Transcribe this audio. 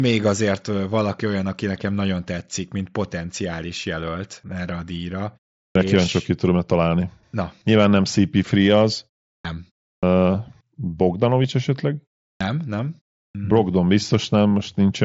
még azért valaki olyan, aki nekem nagyon tetszik, mint potenciális jelölt erre a díjra. Erre és... kíváncsi, ki tudom találni. Na. Nyilván nem CP Free az. Nem. Uh, Bogdanovics esetleg? Nem, nem. Mm. Brogdon biztos nem, most nincs